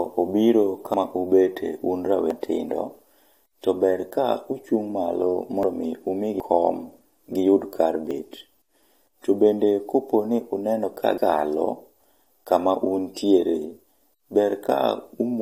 obiro kama ubete un rawere matindo, to ber ka uchung' malo mondo mi umigi kom giyud kar bet. To bende kopo ni unenogi ka gikalo kama untiere, ber ka